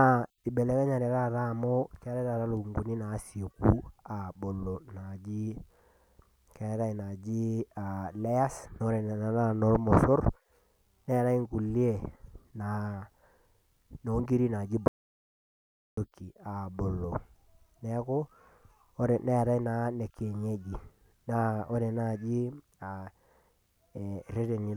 keibelekenyate taata amu keatai taata ilukung'uni naasieku aabulu naaji. Keatai inaaji Layers, naa ore nena naa inoolmosor, neatai inkulie naa inoonkiri naaji naasiokisioki aabulu, neaku neatai naa ine kienyeji. Naa ore naaji ireteni